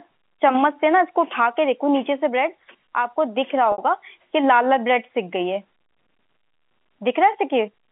चम्मच से ना इसको उठा के देखो नीचे से ब्रेड आपको दिख रहा होगा कि लाल लाल ब्रेड सिक गई है दिख रहा है सिक्के